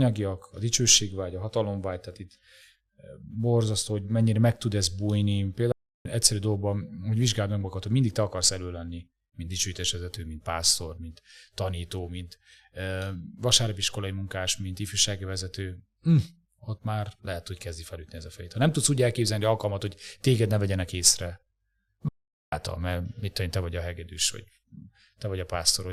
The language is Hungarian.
anyagiak, a dicsőségvágy, a hatalomvágy, tehát itt eh, borzasztó, hogy mennyire meg tud ez bújni. Például egyszerű dolgokban, hogy vizsgáld meg magad, hogy mindig te akarsz elő lenni mint dicsőítésvezető, mint pásztor, mint tanító, mint ö, vasárnapiskolai munkás, mint ifjúsági vezető, mm, ott már lehet, hogy kezdi felütni ez a fejét. Ha nem tudsz úgy elképzelni alkalmat, hogy téged ne vegyenek észre, által, mert mit tudom, te vagy a hegedűs, vagy te vagy a pásztor, vagy